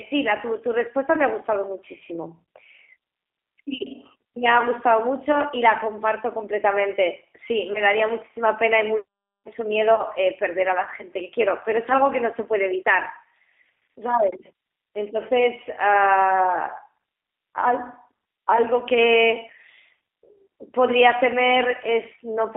sí, la, tu, tu respuesta me ha gustado muchísimo. Sí, me ha gustado mucho y la comparto completamente. Sí, daría muchísima pena y mu- mucho miedo eh, perder a la gente que quiero, pero es algo que no se puede evitar, ¿sabes? Entonces, ah, al- algo que podría temer es no